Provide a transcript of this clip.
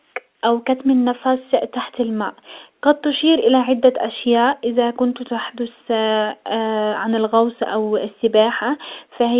او كتم النفس تحت الماء، قد تشير الى عدة اشياء اذا كنت تحدس عن الغوص او السباحة فهي